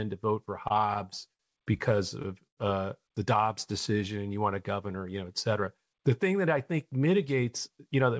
to vote for Hobbs because of uh, the Dobbs decision, you want a governor, you know, et cetera. The thing that I think mitigates, you know, that